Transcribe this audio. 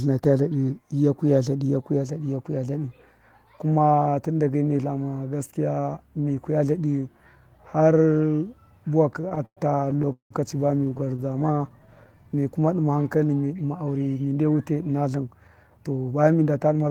tladṫ ya kuya tladṫ ya kuya tladṫ kuma tun dage miye tlame gaskiya mi kuya tladṫ har buwakṫ ata lokachi ba mi gwazda ma mi kuma dṫma hankali mi dṫma aure mi de wute ṫna tlṫn to, baya mi ndata dṫma